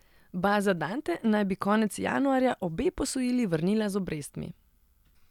Baza Dante naj bi konec januarja obe posojili vrnila z obrestmi.